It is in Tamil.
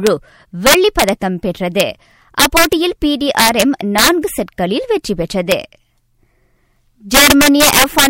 குழு வெள்ளிப் பதக்கம் பெற்றது அப்போட்டியில் பிடிஆர்எம் நான்கு செட்களில் வெற்றி பெற்றது ஜெர்மனிய எஃப் ஒன்